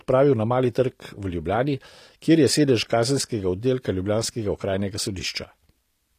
odpravil na Mali trg v Ljubljani, kjer je sedež kazenskega oddelka ljubljanskega okrajnega sodišča.